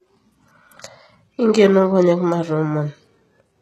inkeno nkonyek matoomon